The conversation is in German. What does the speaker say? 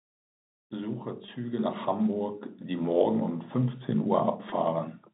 Suche Züge nach Hamburg, die morgen um fünfzehn Uhr abfahren.